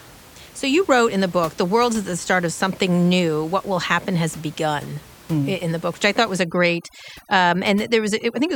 So you wrote in the book, "The world is the start of something new. What will happen has begun." Hmm. in the book, which I thought was a great. Um, and there was, I think it